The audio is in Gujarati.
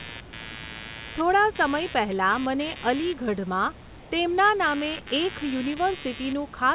થોડા સમય પહેલાં મને અલીગઢમાં તેમના નામે એખ યુનિવર્સિટીનું